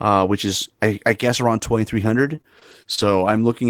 uh, which is I, I guess around 2300. So I'm looking